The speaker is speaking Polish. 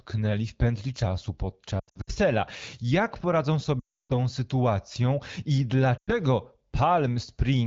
utknęli w pętli czasu podczas wesela. Jak poradzą sobie tą sytuacją i dlaczego Palm Springs